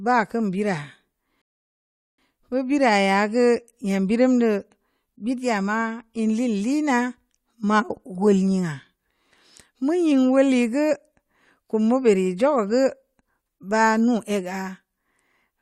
baa keun biiraa, beu biraa yaa geu, nyam beirim deu, bid ya maa inliin liina, maa wol nyingha, meu nying wolya geu, kum bereui zogo geu, baa nuu ega,